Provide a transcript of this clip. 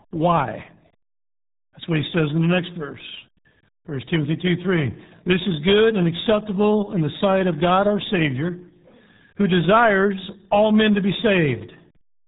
Why? That's what he says in the next verse. 1 Timothy 2 3. This is good and acceptable in the sight of God our Savior, who desires all men to be saved